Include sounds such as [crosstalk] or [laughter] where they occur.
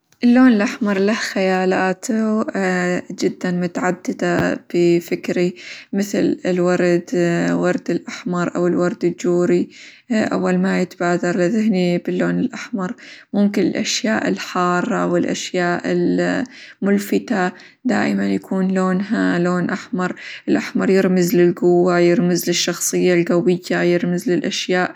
اللون الأحمر له خيالات [hesitation] جدًا متعددة بفكري، مثل:- الورد [hesitation] ورد الأحمر، أو الورد الجوري، [hesitation] أول ما يتبادر لذهني باللون الأحمر ممكن الأشياء الحارة، والأشياء -ال- الملفتة، دايمًا يكون لونها لون أحمر، الأحمر يرمز للقوة، يرمز للشخصية القوية، يرمز للأشياء